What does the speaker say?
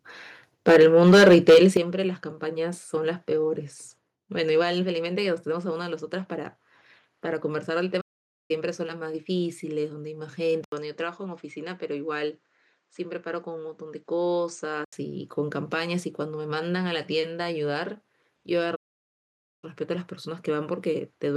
Para el mundo de retail siempre las campañas son las peores. Bueno, igual felizmente que nos tenemos a una de las otras para, para conversar del tema, siempre son las más difíciles, donde hay más gente. Bueno, yo trabajo en oficina, pero igual siempre paro con un montón de cosas y con campañas y cuando me mandan a la tienda a ayudar, yo de verdad respeto a las personas que van porque te